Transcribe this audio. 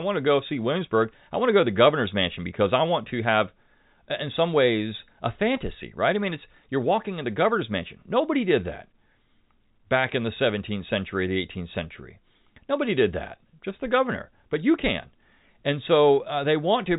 want to go see Williamsburg. I want to go to the governor's mansion because I want to have uh, in some ways a fantasy, right? I mean, it's you're walking in the governor's mansion. Nobody did that back in the 17th century, the 18th century. Nobody did that. Just the governor. But you can. And so uh, they want to